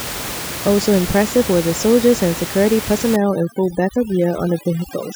also impressive were the soldiers and security personnel in full battle gear on the vehicles